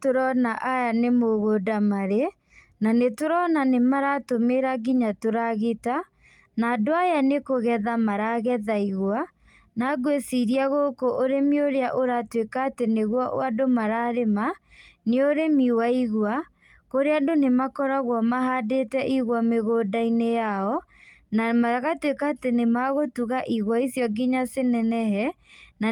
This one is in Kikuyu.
nĩtũrona aya nĩ mũgũnda marĩ, na nĩtũrona nĩmaratũmĩra nginya tũragita, na andũ aya nĩkũgetha maragetha igwa, na ngwĩciria gũkũ ũrĩmi ũrĩa ũratuĩka atĩ nĩguo andũ mararĩma, nĩ ũrĩmi wa igwa, kũrĩa andũ nĩmakoragwo mahandĩte igwa mĩgũnda-inĩ yao, na magatuĩka atĩ nĩmagũtuga igwa icio nginya cinenehe, na